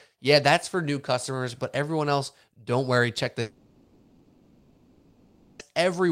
Yeah, that's for new customers, but everyone else, don't worry, check this everyone